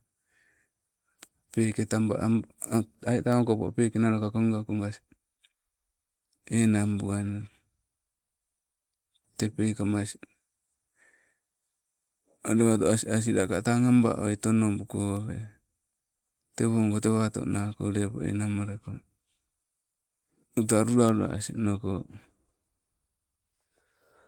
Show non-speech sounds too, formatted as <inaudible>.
peeke taba <hesitation> sii tang peke okopo nalloka koga kogas. Enang buai nnan, tee pekamas alewato as aslaka tang abaoi tonobuko oweai. Tewango tewaato nako lepo enangmalako, uta luwa luwa as onoko.